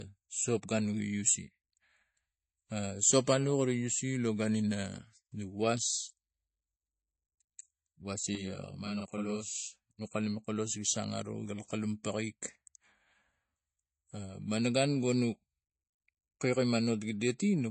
use sop alu gare usle lo gun ina was wase mana kolos mana kolos i sang aro ga kalume pakaik mal la gun ga nok kalak a lamanok deti nok